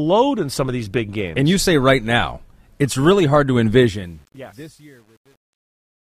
load in some of these big games. And you say right now it's really hard to envision yes. this year with this group no.